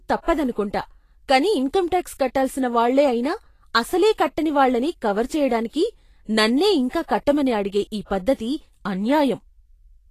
తప్పదనుకుంటా, కానీ income tax కట్టాల్సిన వాళ్ళే అయినా, అసలే కట్టని వాళ్ళని కవర్ చేయడానికి నన్నే ఇంకా కట్టమని అడిగే ఈ పద్ధతి అన్యాయం.